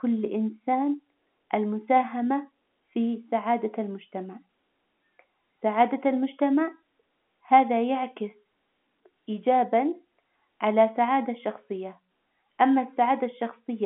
كل إنسان المساهمة في سعادة المجتمع، سعادة المجتمع هذا يعكس إيجابا على السعادة الشخصية، أما السعادة الشخصية